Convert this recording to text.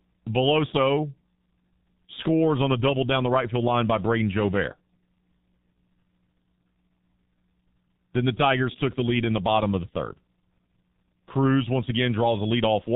Beloso scores on a double down the right field line by Braden Bear. Then the Tigers took the lead in the bottom of the third. Cruz once again draws a leadoff